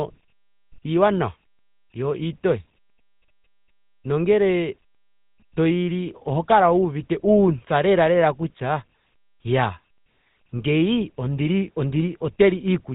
iiwanawa yo iitoye. nongele toyi li. oho kala wuuvite uuntsa lela lela kutya iyaa ngeyi ondili ondili ote li iikulya